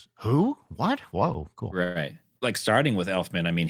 who? What? Whoa, cool. Right like starting with Elfman, I mean,